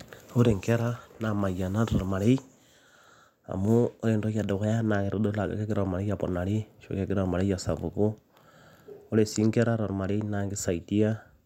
ore inkera naa imayianat tormarei amu ore entoki edukuya naa kitodolu ajo kegira ormarei aponari ashu kegira ormarei asapuku ore sii inkera tormarei naa kisaidia,